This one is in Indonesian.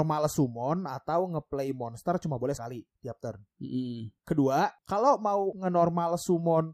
normal summon atau ngeplay monster cuma boleh sekali tiap turn. Mm. Kedua, kalau mau ngenormal summon